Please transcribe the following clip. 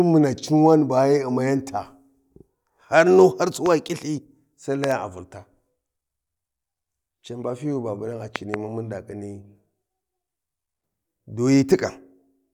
muna cinwa ba hyi ummanyanta har nunu har suwa gha ƙilli sai layan a vultai can be fiwi babunan a cinimun mun ɗa ƙhini doyi ti ƙam,